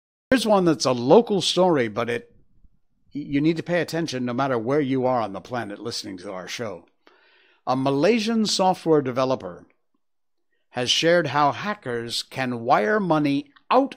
Here's one that's a local story, but it you need to pay attention no matter where you are on the planet listening to our show. A Malaysian software developer has shared how hackers can wire money out